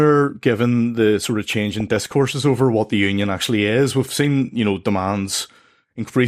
Moore, given the sort of change in discourses over what the union actually is? We've seen, you know, demands increasing